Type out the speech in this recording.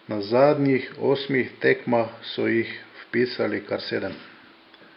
Na zadnjih osmih tekmah so jih vpisali kar sedem.